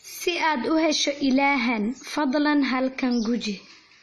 Si aad u hesho ilahan, fadlan halkan guji.